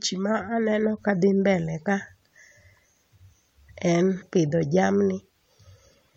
ma aneno kadhi mbele ka en pidho jamni.